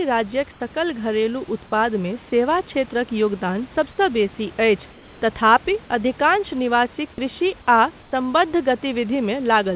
राज्यक सकल घरेलू उत्पादमे सेवा क्षेत्रक योगदान सबसँ बेसी अछि तथापि अधिकांश निवासी कृषि आ सम्बद्ध गतिविधिमे लागल